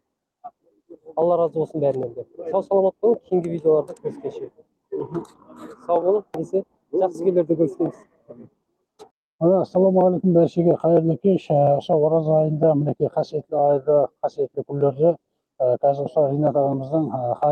алла разы болсын бәрінен де сау саламат болыңыз кейінгі видеоларда көріскенше сау болыңыз десе жақсы күндерде көріскенбіз ассалаумағалейкум баршеге қайырлы кеш осы ораза айында мінекей қасиетті айды қасиетті күндерде қазір осы ринат ағамыздың